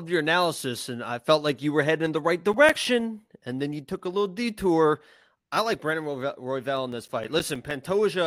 your analysis, and I felt like you were heading in the right direction, and then you took a little detour. I like Brandon Roy- Royval in this fight. Listen, Pantoja